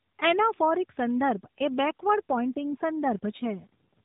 Anaphoric સંદર્ભ એ backward pointing સંદર્ભ છે.